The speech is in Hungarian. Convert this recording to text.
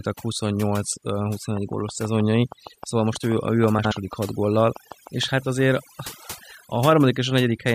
28-21 gólos szezonjai, szóval most ő, ő a második hat gollal, és hát azért a harmadik és a negyedik helyen